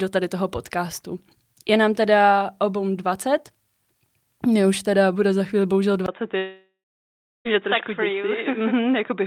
do tady toho podcastu. Je nám teda obou 20, mě už teda bude za chvíli bohužel 21, mě trošku děsí, mhm, jakoby hodně.